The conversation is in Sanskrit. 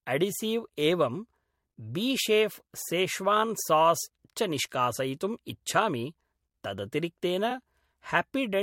अढीसिव् एवं बीशेफ् सेश्वान् सास् च निष्कासयितुम् इच्छामि। तदतिरिक्तेन हाप्पिडेण्ट्